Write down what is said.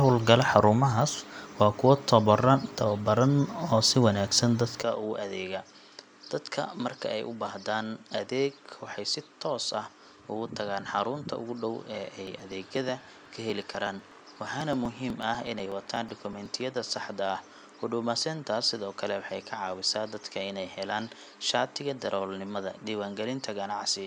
howlgala xarumahaas waa kuwo tababaran oo si wanaagsan dadka ugu adeega. Dadka marka ay u baahdaan adeeg waxay si toos ah ugu tagaan xarunta ugu dhow ee ay adeegyada ka heli karaan, waxaana muhiim ah inay wataan dukumentiyada saxda ah. Huduma Centre sidoo kale waxay ka caawisaa dadka inay helaan shatiga darawalnimada, diiwaangelinta ganacsiga,